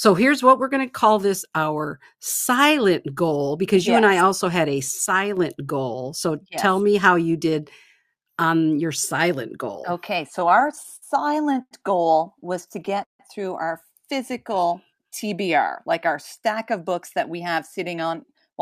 so here's what we're going to call this our silent goal because you yes. and I also had a silent goal. So yes. tell me how you did on your silent goal. Okay, so our silent goal was to get through our physical TBR, like our stack of books that we have sitting on. Well,